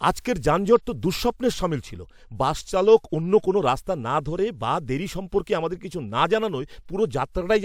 আজকের যানজট তো দুঃস্বপ্নের সামিল ছিল। বাস চালক অন্য কোনও রাস্তা না ধরে বা দেরি সম্পর্কে আমাদের কিছু না জানানোয় পুরো যাত্রাটাই